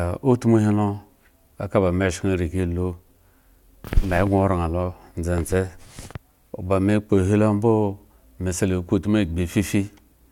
utmu helo aka ba me sheŋ riga lu me gŋoraŋ lo ndzendze ba me kpo hilo mbi, me sa la kpotmu agbi fifi